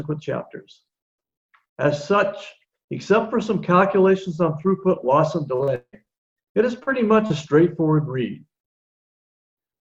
chapters. As such, except for some calculations on throughput loss and delay, it is pretty much a straightforward read.